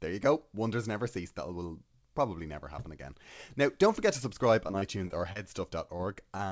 There you go. Wonders never cease. That will probably never happen again. Now, don't forget to subscribe on iTunes or headstuff.org,